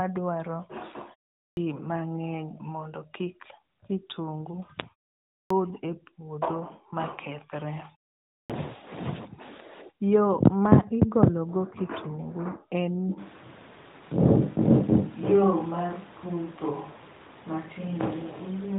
madwaro jii mang'eny mondo kik kitungu budh e puodho makethre. Yoo ma igologo kitungu en yoo mar putho matiendeni iyuae